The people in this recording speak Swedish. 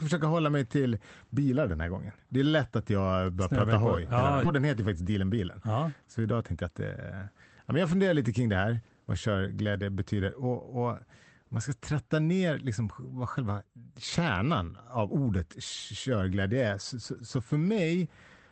ska försöka hålla mig till bilar den här gången. Det är lätt att jag börjar Snurra prata hoj. Ja. heter faktiskt Dealen Bilen. Ja. Så idag tänkte jag att... Eh, jag funderar lite kring det här, vad körglädje betyder. Och, och man ska tratta ner liksom vad själva kärnan av ordet körglädje är. så, så, så för mig